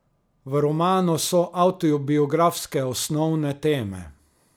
V romanu so avtobiografske osnovne teme.